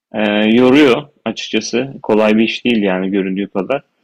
E, yoruyor açıkçası. Kolay bir iş değil yani göründüğü kadar.